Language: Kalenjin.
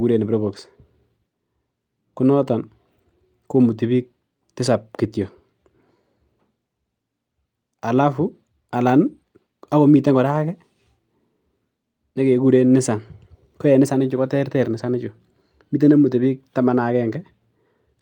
nekikuren propox konoton komuti bik tisap kityo alafu miten nekikuren Nissan ko en Nissan ichu koterter Nissan ichu, miten nemuti bik taman ak agenge